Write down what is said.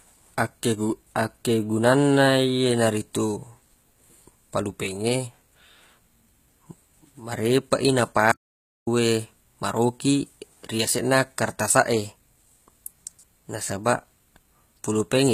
Akkegu- akkegunanna yenaritu palupengnge marepeq i napake tawwe marokiq ri yaseq na kertasaq e nasabaq polupengnge